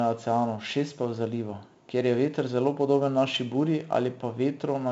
na oceanu, šest pa v zalivu, kjer je veter zelo podoben naši burji ali pa vetru na